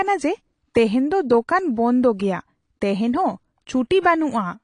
ᱠᱟᱱᱟ ᱡᱮ ᱛᱮᱦᱮᱧ ᱫᱚ ᱫᱚᱠᱟᱱ ᱵᱚᱱᱫᱚ ᱜᱮᱭᱟ ! ᱛᱮᱦᱮᱧ ᱦᱚᱸ ᱪᱷᱩᱴᱤ ᱵᱟᱹᱱᱩᱜᱼᱟ ᱾